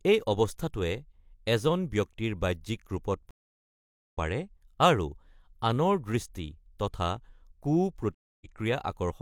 এই অৱস্থাটোৱে এজন ব্যক্তিৰ বাহ্যিক ৰূপত পাৰে আৰু আনৰ দৃষ্টি তথা কু-প্ৰতিক্ৰিয়া আকৰ্ষণ